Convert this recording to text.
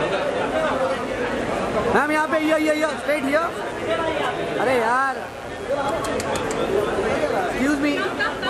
ma'am यहाँ पे straight या